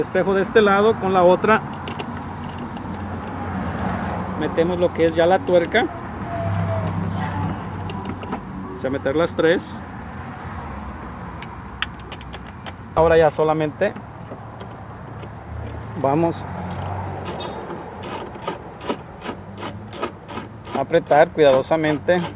espejo de este lado con la otra metemos lo que es ya la tuerca a meter las tres. Ahora ya solamente vamos a apretar cuidadosamente.